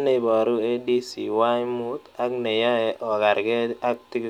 neiporu ADCY5 ak ne yae o karkei ak